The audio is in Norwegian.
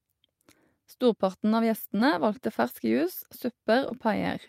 Storparten av gjestene valgte fersk juice, supper og paier.